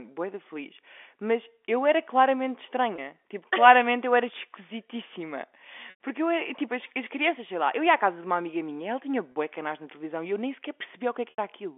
boeda feliz. Mas eu era claramente estranha. Tipo, claramente eu era esquisitíssima. Porque eu era, tipo, as, as crianças, sei lá, eu ia à casa de uma amiga minha, ela tinha bué canais na televisão e eu nem sequer percebia o que, é que era aquilo.